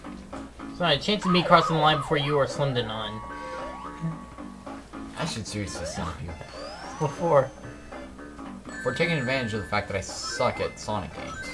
not a chance of me crossing the line before you are slim to none. I should seriously stop you. Before. For taking advantage of the fact that I suck at Sonic games.